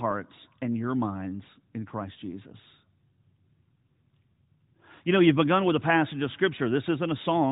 hearts and your minds in Christ Jesus. You know, you've begun with a passage of Scripture. This isn't a song.